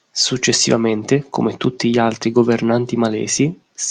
Successivamente, come tutti gli altri governanti malesi, Syed